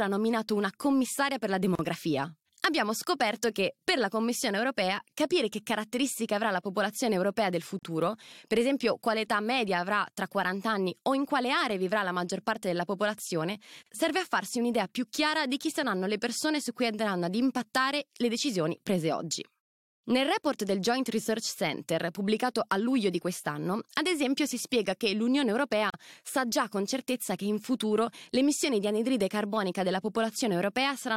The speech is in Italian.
nominato una commissaria per la demografia? abbiamo scoperto che per la Commissione europea capire che caratteristiche avrà la popolazione europea del futuro, per esempio quale età media avrà tra 40 anni o in quale aree vivrà la maggior parte della popolazione, serve a farsi un'idea più chiara di chi saranno le persone su cui andranno ad impattare le decisioni prese oggi. Nel report del Joint Research Center, pubblicato a luglio di quest'anno, ad esempio si spiega che l'Unione Europea sa già con certezza che in futuro le emissioni di anidride carbonica della popolazione europea saranno